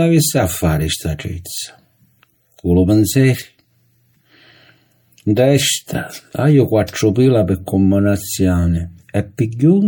l'avissi a fari sta trizza, cu lu pinseri? 'N testa haju quattru pila pi cumminazioni e pi